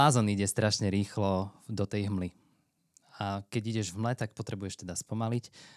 blázon ide strašne rýchlo do tej hmly a keď ideš v mle, tak potrebuješ teda spomaliť.